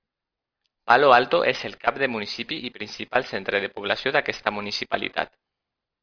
Palo Alto és el cap de municipi i principal centre de població d'aquesta municipalitat.